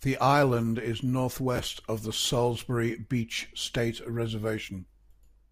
The island is northwest of the Salisbury Beach State Reservation.